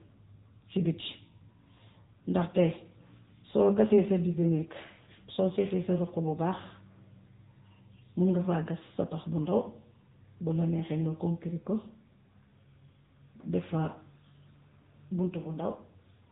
si biti ndax tay, soo gasee sa digg néeg, soo seetee sa ruq bu baax, mun nga faa gas sa pax bu ndaw bu la neexee nga konkiri ko, def fa buntu bu ndaw